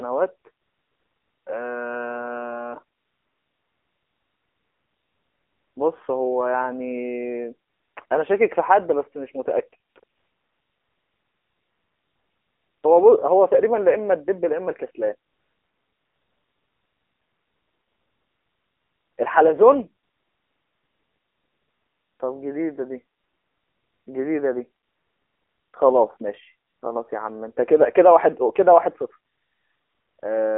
سنوات أه بص هو يعني انا شاكك في حد بس مش متاكد هو بو... هو تقريبا لا اما الدب لا اما الكسلان الحلزون طب جديده دي جديده دي خلاص ماشي خلاص يا عم انت كده كده واحد كده واحد صفر